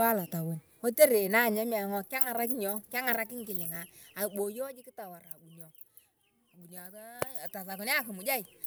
a